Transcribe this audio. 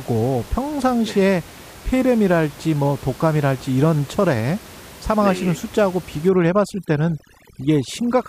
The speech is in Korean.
평상시에 네. 폐렴이랄지 뭐 독감이랄지 이런 철에 사망하시는 네. 숫자하고 비교를 해봤을 때는 이게 심각한